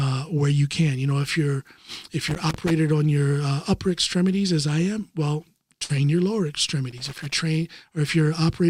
uh, where you can. You know, if you're if you're operated on your uh, upper extremities as I am, well, train your lower extremities. If you're trained or if you're operated